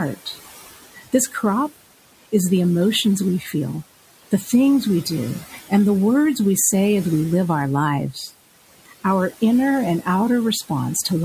heart. This crop is the emotions we feel, the things we do, and the words we say as we live our lives. Our inner and outer response to